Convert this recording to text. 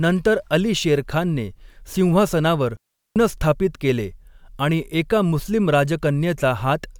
नंतर अली शेरखानने सिंहासनावर पुनःस्थापित केले आणि एका मुस्लिम राजकन्येचा हात